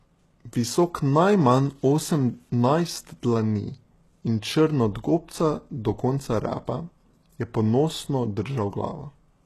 Visok najmanj osemnajst dlani in črn od gobca do konca repa je ponosno držal glavo.